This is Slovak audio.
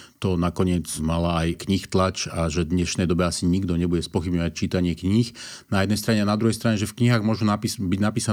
to nakoniec mala aj knih tlač a že v dnešnej dobe asi nikto nebude spochybňovať čítanie kníh. Na jednej strane a na druhej strane, že v knihách môžu napis- byť napísané